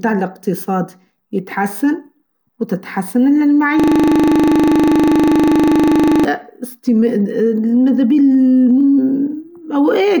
بالاقتصاد يتحسن وتتحسن المعيشة البيئة ماذا بالللللل أوآكل